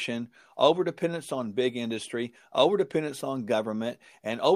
over dependence on big industry, over dependence on government, and over